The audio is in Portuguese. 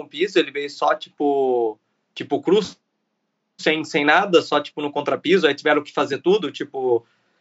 piso, ele veio só, tipo, tipo cru, sem, sem nada, só tipo no contrapiso, aí tiveram que fazer tudo, tipo,